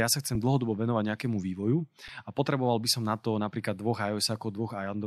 ja sa chcem dlhodobo venovať nejakému vývoju a potreboval by som na to napríklad dvoch ios ako dvoch